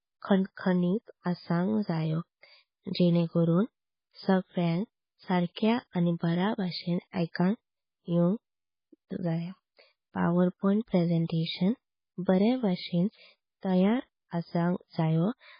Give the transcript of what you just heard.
असंक जयो जेनकारूं सगळयांक। सर्कया आणि बऱ्यां भाषिण आयकांक येता पावरपॉइंट। प्रेजेंटेशन बऱ्यां भाषिण तयार असंक जय।